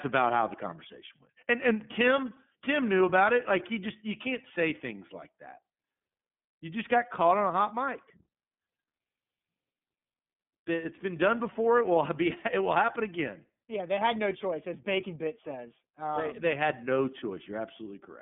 about how the conversation went. And and Tim Tim knew about it. Like he just you can't say things like that. You just got caught on a hot mic. It's been done before. It will be. It will happen again. Yeah, they had no choice, as Bacon Bit says. Um, they, they had no choice. You're absolutely correct.